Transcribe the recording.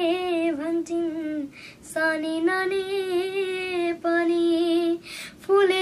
सानी नानी पनि फुले